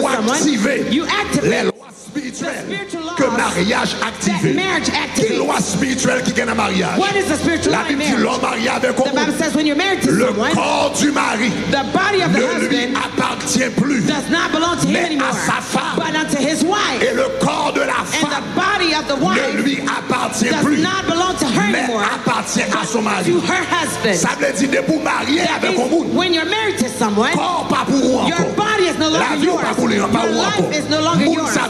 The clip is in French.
ou activez les lois que mariage activé. Quelle loi spirituelle qui gagne un mariage? La Bible dit l'homme marié avec Le corps du mari ne lui appartient plus, mais à sa femme. Et le corps de la femme ne lui appartient plus, mais anymore, appartient à son mari. Ça veut dire de vous marier avec un bout. Corps pas pour Your encore. La vie pas pour vous encore. yours